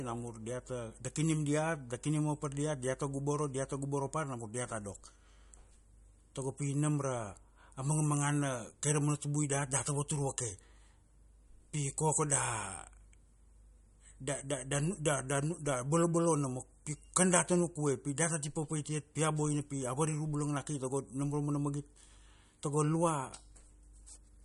namur diata, da kinim diat, da kinim papar diat diata guboro, diata guboro par namur diata dok. Tago pi nam ra, a mangamangana, kai ra mana tubui dat data vatur vake. Pi koko da da da nu, da, da bolobolo nomo pi, kan data nukue. Pi data ti papatia, pi a boina pi a variru bula na ki tago nam ra mana magit, tago lua,